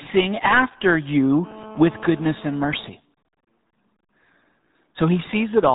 after you with goodness and mercy. So he sees it